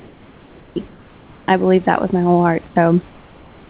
I believe that with my whole heart. So,